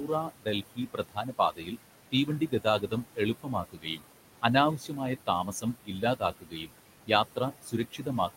ഡല്‍ഹി പ്രധാന പാതയില്‍ തീവണ്ടി ഗതാഗതം എളുപ്പമാക്കുകയും അനാവശ്യമായ താമസം ഇല്ലാതാക്കുകയും യാത്ര സുരക്ഷിതമാക്കുകയും